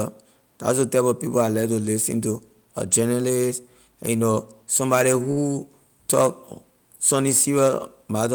that’s ley type of people I like to listen to a journalist you know somebody who talk something serious matter